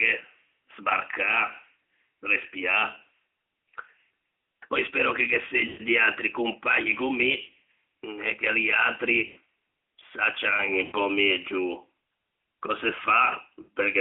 sbarcâ, respiâ; pöi spero che ghe segge di atri compagni con mi, e che liatri saccian un pö megio cöse fâ, perché